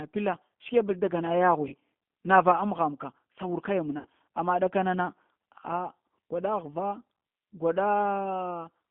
pla sebəl da gana yaghwe na va amgham ka sa wurka, ya na məna. Amma ɗakana na ah gwaɗa həva, gwaɗa ala